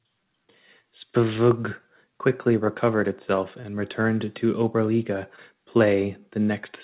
"SpVgg" quickly recovered itself and returned to Oberliga play the next